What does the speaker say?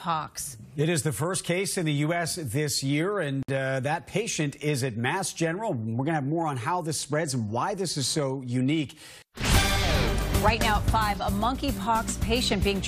monkeypox. It is the first case in the U.S. this year, and uh, that patient is at Mass General. We're going to have more on how this spreads and why this is so unique. Right now at 5, a monkeypox patient being